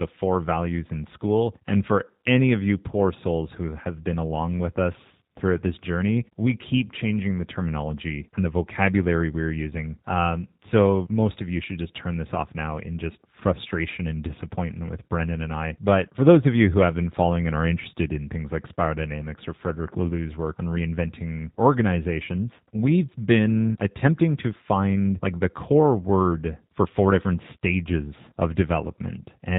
the four values in school. And for any of you poor souls who have been along with us throughout this journey, we keep changing the terminology and the vocabulary we're using. Um, so most of you should just turn this off now in just frustration and disappointment with Brendan and I. But for those of you who have been following and are interested in things like dynamics or Frederick Laloux's work on reinventing organizations, we've been attempting to find like the core word for four different stages of development.